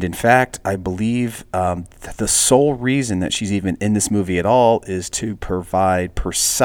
in fact, I believe um, the sole reason that she's even in this movie at all is to provide precise